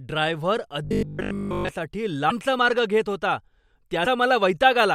Driver अधिक भाडे मिळवण्यासाठी लांबचा मार्ग घेत होता त्याचा मला वैताग आला.